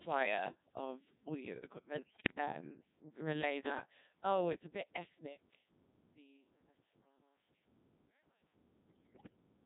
supplier of audio equipments um, relay that, oh, it's a bit ethnic the the festival last year. Bear in mind, like the reach of that